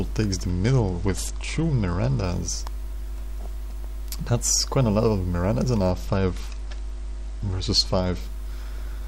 takes the middle with two Mirandas. That's quite a lot of Mirandas in our 5 versus 5.